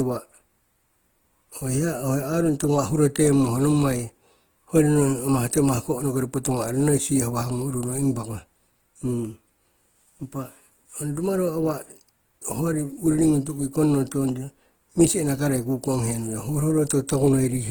tiwa'a, hoyori hiya, hoyori arung tiwo gawah huro temmo ho nommai, hoyori nong amah timah ko'ono kori potu ga'arong, noi sihawah gung ururong impako, impa, ong rumaru awa'a, hoyori uri nigung tu'uki konno tongyo misi inakarei kukong henuiyong, hurohurotu tokunoi rihe